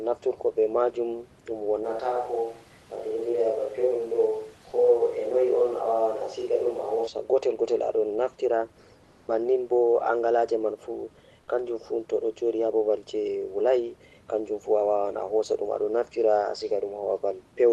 ndaari. Nyaami e siwtiiɓe foti tiiɗude soowdi moƴƴi. Siwtiiɓe ɗi naatataa e baɗte ɓernde, so foti jogi siwtiiɓe e